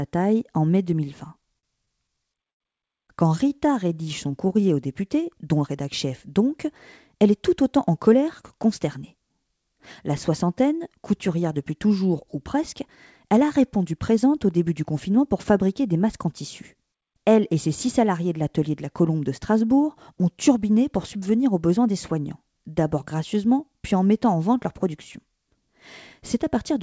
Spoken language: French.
Tataï en mai 2020. Quand Rita rédige son courrier aux députés, dont le rédac chef donc, elle est tout autant en colère que consternée. La soixantaine, couturière depuis toujours ou presque, elle a répondu présente au début du confinement pour fabriquer des masques en tissu. Elle et ses six salariés de l'atelier de la Colombe de Strasbourg ont turbiné pour subvenir aux besoins des soignants, d'abord gracieusement, puis en mettant en vente leur production. C'est à partir de